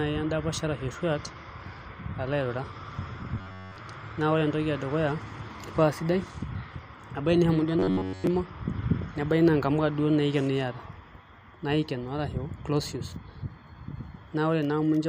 naai endapash arashu eruat alo airura naa ore entoki edukuya paasidai ebaiki nishomo duo endama musima nebaiki naa inkamuka duo naikeno iyata naikeno arashu close shoes naa ore naa amu inchopo